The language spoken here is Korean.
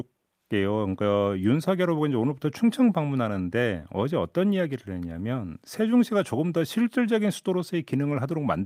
고 드릴게요. 그러니까 윤석열 후보가 이제 오늘부터 충청 방문하는데 어제 어떤 이야기를 했냐면 세종시가 조금 더 실질적인 수도로서의 기능을 하도록